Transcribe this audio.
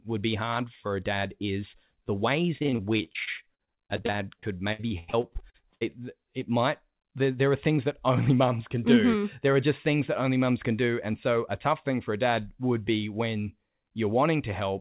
would be hard for a dad is the ways in which a dad could maybe help. They it might there, there are things that only mums can do. Mm-hmm. There are just things that only mums can do, and so a tough thing for a dad would be when you're wanting to help